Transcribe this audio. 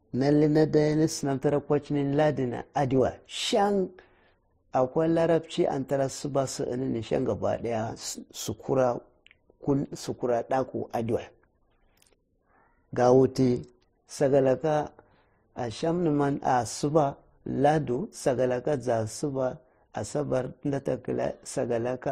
sun am tara kwa chini ladu ni adewae akwa larabei an tara suba su enini shun gaba daya su kura daku adewae, ga wuti sakalaka ashamnima a suba ladu saka laka dza suba asabar tu da ta kallae